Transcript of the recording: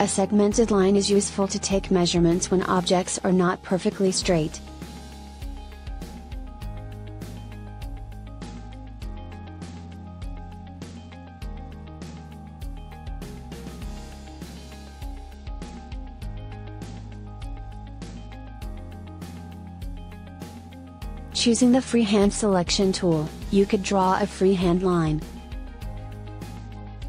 A segmented line is useful to take measurements when objects are not perfectly straight. Choosing the freehand selection tool, you could draw a freehand line.